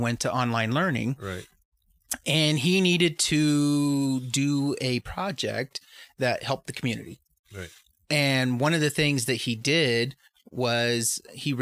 went to online learning. Right. And he needed to do a project that helped the community. Right. And one of the things that he did was he